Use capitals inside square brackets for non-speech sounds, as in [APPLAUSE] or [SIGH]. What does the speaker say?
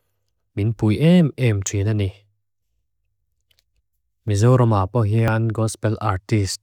minpui aim aim tsinani. [HESITATION] Mizorama po hian gospel artist